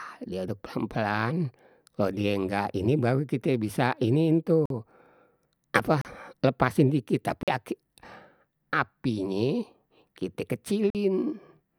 diaduk pelan-pelan kalau die nggak ini baru kite bisa iniin tuh, apa lepasin dikit tapi api apinye kie kecilin,